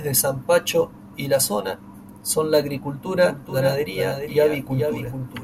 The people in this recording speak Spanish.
de Sampacho y la zona son la agricultura, ganadería y avicultura.